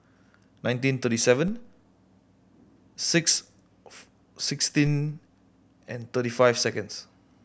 nineteen thirty seven six sixteen and thirty five seconds